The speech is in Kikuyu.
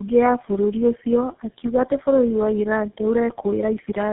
mbunge ya bũrũri ũcio akiuga atĩ bũrũri wa Iran nĩ ũrekũĩra Isiraeli.